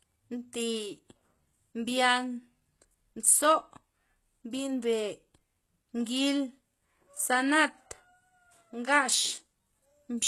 mtii' mbyan' nzo' mbin mbe ngil zanat ngax'